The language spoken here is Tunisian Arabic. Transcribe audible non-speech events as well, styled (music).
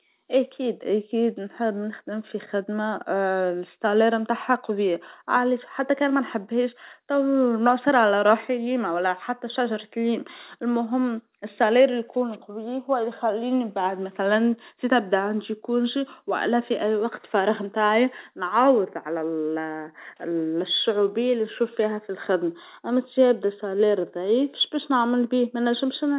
أكيد أكيد نحب نخدم في خدمه (hesitation) الأجرة تاعها قوي، علاش، حتى كان ما نحبهاش تو نعصر على روحي ليمه ولا حتى شجرة الليم، المهم الأجرة اللي يكون قوي هو اللي يخليني بعد مثلا (unintelligible) إجازة ولا في أي وقت فراغ متاعي نعوض على (hesitation) الصعوبه اللي نشوف فيها في الخدمه، أما (unintelligible) أجرة ضعيف ش باش نعمل بيه، ما نجمش